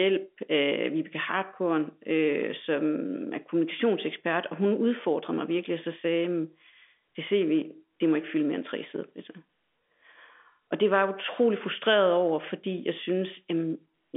hjælp af Vibeke Hartkorn, øh, som er kommunikationsekspert, og hun udfordrede mig virkelig, og så sagde, det ser vi, det må ikke fylde mere end tre sider, Britta. Og det var jeg utrolig frustreret over, fordi jeg synes, jamen,